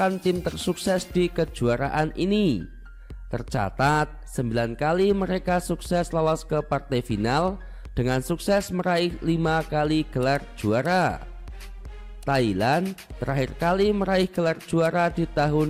tim tersukses di kejuaraan ini. Tercatat, 9 kali mereka sukses lolos ke partai final dengan sukses meraih 5 kali gelar juara. Thailand terakhir kali meraih gelar juara di tahun